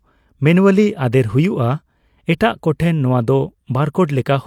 manually ᱟᱫᱮᱨ ᱦᱩᱭᱩᱜᱼᱟ, ᱮᱴᱟᱜ ᱠᱚ ᱴᱷᱮᱱ ᱱᱚᱣᱟ ᱫᱚ ᱵᱟᱨᱠᱳᱰ ᱞᱮᱠᱟ